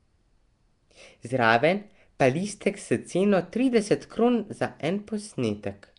Zraven pa listek s ceno trideset kron za en posnetek.